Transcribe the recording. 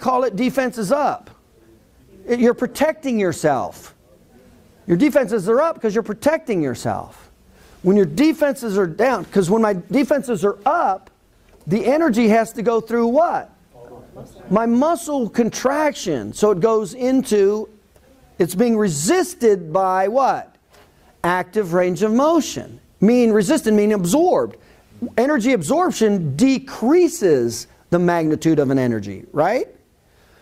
call it defenses up? You're protecting yourself. Your defenses are up because you're protecting yourself. When your defenses are down, because when my defenses are up, the energy has to go through what? My muscle contraction. So it goes into, it's being resisted by what? active range of motion. Mean resisted, mean absorbed. Energy absorption decreases the magnitude of an energy, right?